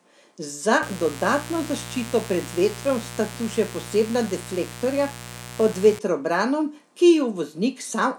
Za dodatno zaščito pred vetrom sta tu še posebna deflektorja pod vetrobranom, ki ju voznik sam